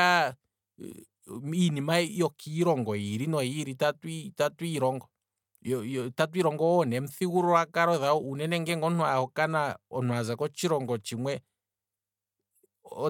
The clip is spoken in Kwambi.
ngaa iinima yo kiilongo yiili no yiili, tatu ilongo, tatu ilongo ngaa nomithigululwakalo dhawo uunene ngeenge omuntu ahokana omuntu aza kotshilongo tshimwe,